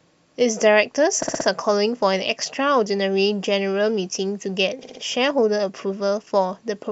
its directors are calling for an extraordinary general meeting to get shareholder approval for the